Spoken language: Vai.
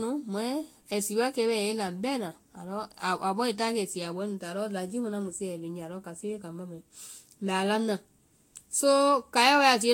nu ai sii wakɛ a yɛ i laŋ bɛna, a bɔɔ ai táa wakɛ ai sii a bɔɛ nu tina alɔ lajii mu ŋna musuɛ a bee ŋnye kase bee kambá mai, mbɛ a laŋ na. So kaiɛ wae a tie